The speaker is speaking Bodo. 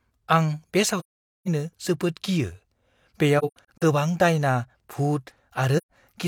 आं बे नायनो जोबोद गियो। बेयाव गोबां दायना, भुत आरो